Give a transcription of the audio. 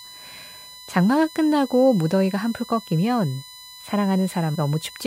장마가 끝나고 무더위가 한풀 꺾이면 사랑하는 사람과 너무 춥지도